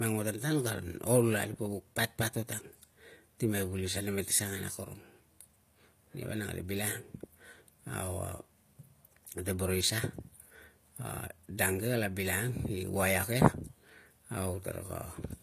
Mang matan tan ka ol e vuk patpatat ang ti me vulis ane mete sangan akorong, nia vanang kate bilangang. Au kate boro isa, dang ke kate bilangang i waia ke. Au taraka